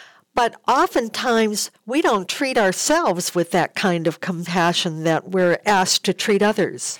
but oftentimes, we don't treat ourselves with that kind of compassion that we're asked to treat others.